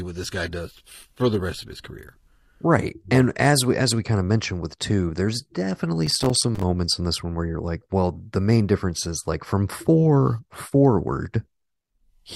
what this guy does for the rest of his career. Right. And as we as we kind of mentioned with two, there's definitely still some moments in this one where you're like, well, the main difference is like from four forward, he